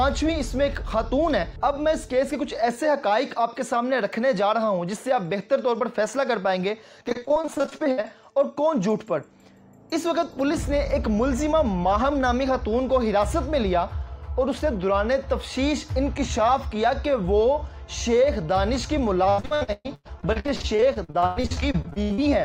पांचवी इसमें एक खातून है अब मैं इस केस के कुछ ऐसे हकाइक आपके सामने रखने जा रहा हूँ जिससे आप बेहतर तौर पर फैसला कर पाएंगे कि कौन सच पे है और कौन झूठ पर इस वक्त पुलिस ने एक मुलजिमा माहम नामी खातून को हिरासत में लिया और उसने दौरान तफ्श इनकशाफ किया कि वो शेख दानिश की मुलाजिमा नहीं बल्कि शेख दानिश की बीवी हैं